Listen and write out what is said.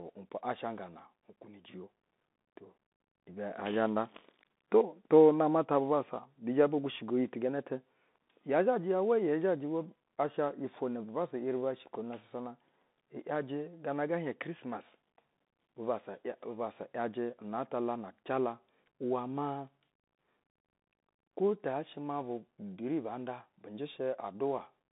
ba umpwa asha ŋgana kwuni ujiyo. To, ibɛ ɛɛ zhɛ na. To, tu namo ta bubassa, bi zhɛ bo gwushigo iyi ti gɛnɛ-ɛtɛ, yɛɛ zhajɛ ya uwa yɛɛ zhajɛ wa, asha ofwo na bubassa eri bo shikono sasana, iyajɛ gana ga ɛɛ hieŋ krismas, bubassa ‘iya bubassa ‘yajɛ inɛ la nu cala, iwɛ maa kwo ti yaa shɛ ma bu, ibiri baa nda bɛ njɛ shɛ aduwa.